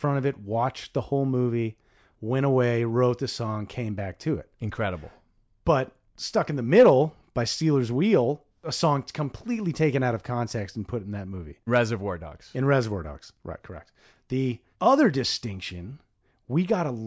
front of it, watched the whole movie, went away, wrote the song, came back to it. Incredible. But Stuck in the Middle by Stealers Wheel a song completely taken out of context and put in that movie. Reservoir Dogs. In Reservoir Dogs. Right, correct. The other distinction, we got a